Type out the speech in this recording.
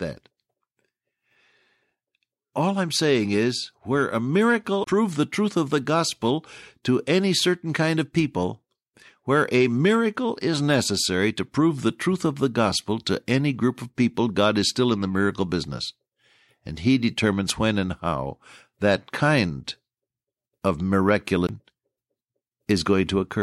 that. All I'm saying is, where a miracle prove the truth of the gospel to any certain kind of people, where a miracle is necessary to prove the truth of the gospel to any group of people, God is still in the miracle business. And He determines when and how that kind of miraculous is going to occur.